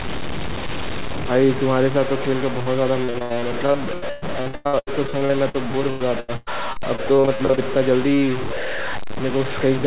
भाई तुम्हारे साथ तो खेल के बहुत ज्यादा मजा आया मतलब ऐसा एक तो समय मैं तो बोर हो रहा था अब तो मतलब इतना जल्दी मेरे को कहीं